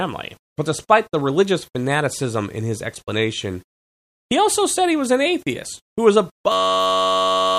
family. But despite the religious fanaticism in his explanation, he also said he was an atheist who was above